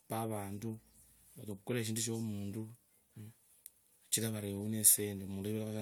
akintu onyala khuvukula eshindu shomantu kachira uneetsisandi